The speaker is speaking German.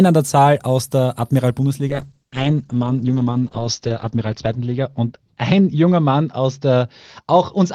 an der Zahl aus der Admiral Bundesliga, ein Mann, junger Mann aus der Admiral zweiten Liga und ein junger Mann aus der auch uns